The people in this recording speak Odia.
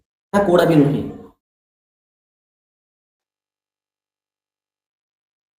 ନା କେଉଁଟା ବି ନୁହେଁ